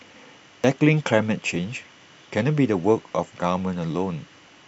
tackling climate change cannot be the work of government alone